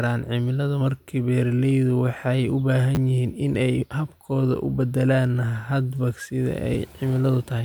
cimiladu, markaa beeralaydu waxa ay u baahan yihiin in ay habkooda u bedelaan hadba sida ay cimiladu tahay.